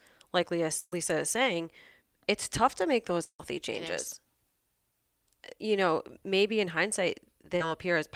like Lisa is saying, it's tough to make those healthy changes. You know, maybe in hindsight, they'll appear as